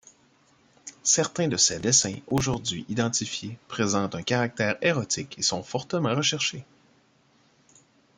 Certains de ses dessins, aujourd'hui identifiés, présentent un caractère érotique et sont fortement recherchés.